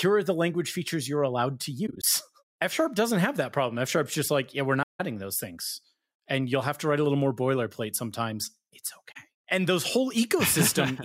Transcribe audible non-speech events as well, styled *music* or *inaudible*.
here are the language features you're allowed to use *laughs* f sharp doesn't have that problem f sharp's just like yeah we're not adding those things and you'll have to write a little more boilerplate sometimes it's okay and those whole ecosystem *laughs*